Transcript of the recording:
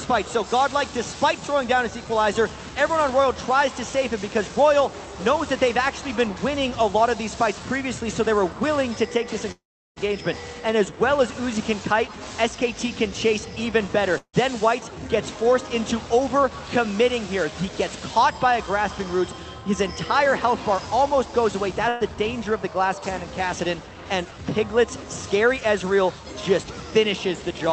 fight. So Godlike, despite throwing down his equalizer, everyone on Royal tries to save him because Royal knows that they've actually been winning a lot of these fights previously, so they were willing to take this engagement. And as well as Uzi can kite, SKT can chase even better. Then Whites gets forced into over-committing here. He gets caught by a grasping roots. His entire health bar almost goes away. That's the danger of the glass cannon Kassadin and Piglets, scary Ezreal, just finishes the job